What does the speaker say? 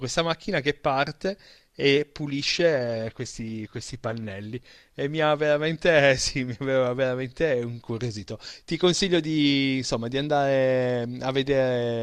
questa macchina che parte e pulisce eh, questi, questi pannelli. E mi ha veramente, sì, mi aveva veramente incuriosito ti consiglio di, insomma, di andare a vedere